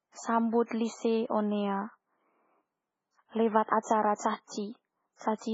sambut lise one lewat acara caci. Caci